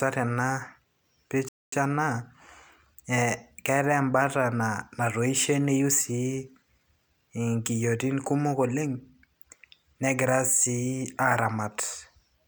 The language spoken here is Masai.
tena picha naa ee keetay embata naa natoishe neiu sii inkiyiotin kumok oleng negira sii aaramat